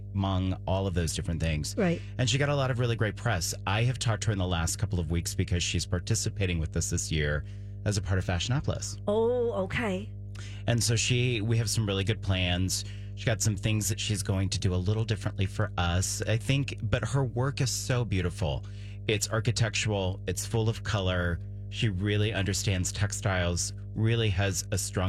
Hmong, all of those different things. Right. And she got a lot of really great press. I have talked to her in the last couple of weeks because she's participating with us this year as a part of Fashionopolis. Oh, okay. And so she, we have some really good plans. She got some things that she's going to do a little differently for us, I think. But her work is so beautiful. It's architectural. It's full of color. She really understands textiles. Really has a strong